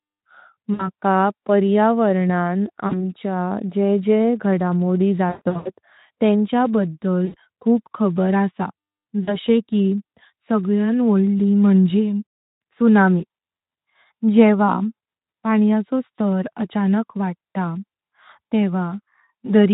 मका पर्यावरणान अंवच्या जे जे घडामोडी जातात तेंच्या बदल खूप खबर असा जाशे की सगल्यात वडली मंजे सुनामी जेवां पाण्याचो स्तर अचानक वाढता तेवां